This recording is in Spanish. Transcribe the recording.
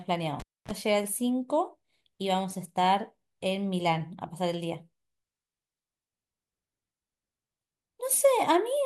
planeados. llega el 5 y vamos a estar en Milán a pasar el día. No sé, a mí,